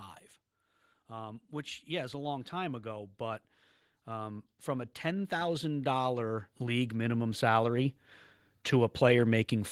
um, which yeah is a long time ago. But um, from a ten thousand dollar league minimum salary to a player making